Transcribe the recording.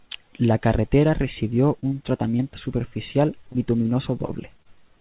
La carretera recibió un tratamiento superficial bituminoso doble.